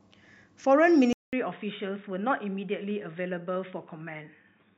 foreign ministry officials were not immediately available for comment